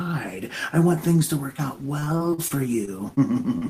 side. I want things to work out well for you.